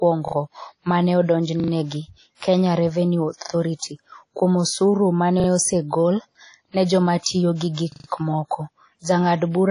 mokwongo ma ne odonjnegi - Kenya Revenue Authority (KRA) - kuom osuru ma ne osegol ne joma tiyo gi gik moko, Jang'ad Bura